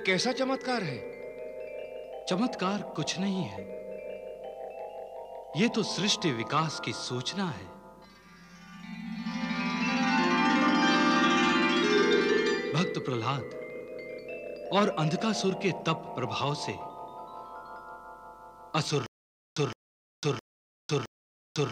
कैसा चमत्कार है चमत्कार कुछ नहीं है ये तो सृष्टि विकास की सूचना है भक्त प्रहलाद और अंधकासुर के तप प्रभाव से असुर